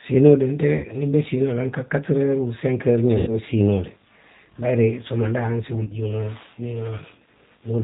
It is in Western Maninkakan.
Siinoo de nte niŋ nbe siinoo la nka kaatiri ooro uu senki ooro ňandoo siinoo le. Bayiri somondaa hani nsi wuli juuna niŋ nŋa, niŋ nŋa, nwulita